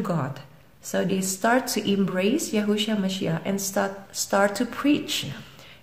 God. So they start to embrace Yahushua Mashiach and start start to preach.